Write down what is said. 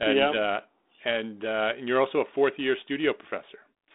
And yep. uh, and uh, and you're also a fourth year studio professor, so